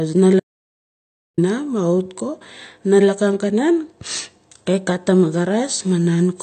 Aza nalak labina ma ka wut ko nalak angkanan kayi katim a garas ma man ko